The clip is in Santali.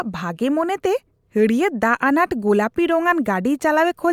ᱵᱷᱟᱜᱮ ᱢᱚᱱᱮᱛᱮ ᱦᱟᱹᱲᱭᱟᱹᱲ ᱫᱟᱜ ᱟᱱᱟᱜ ᱜᱳᱞᱟᱯᱤ ᱨᱚᱝᱟᱱ ᱜᱟᱹᱰᱤ ᱪᱟᱞᱟᱣᱮ